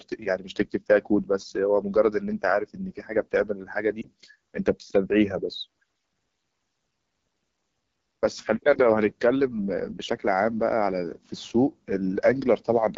ت... يعني مش تكتب فيها كود بس هو مجرد ان انت عارف ان في حاجه بتعمل الحاجه دي انت بتستدعيها بس بس خلينا لو هنتكلم بشكل عام بقى على في السوق الانجلر طبعا